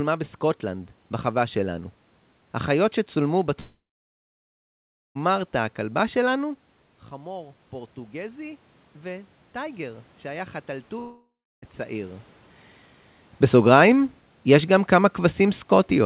צולמה בסקוטלנד, בחווה שלנו. החיות שצולמו בתמונות מרתה הכלבה שלנו, חמור פורטוגזי וטייגר שהיה חתלתול צעיר. בסוגריים, יש גם כמה כבשים סקוטיות.